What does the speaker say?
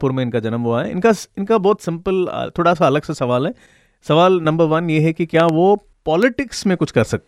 में इनका जन्म हुआ है इनका इनका बहुत सिंपल थोड़ा सा अलग सा सवाल है सवाल नंबर वन ये है कि क्या वो पॉलिटिक्स में कुछ कर सकते